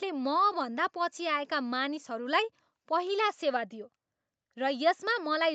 मभन्दा पछि आएका मानिसहरूलाई पहिला सेवा दियो र यसमा मलाई